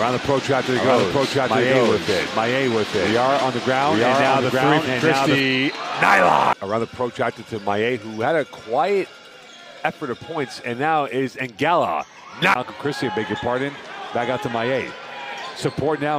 Around the protractor it goes. Maye with it. We are on the ground, and now the three from Christie. Nylon! Around the protractor to Maye, who had a quiet effort of points, and now is Ngala. Now Christie, beg your pardon. Back out to Maye. Support now